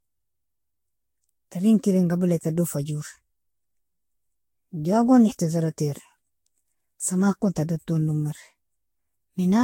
tarin kerngabila tado fajowr joagon iatazaratir samahkon tadaton domer mina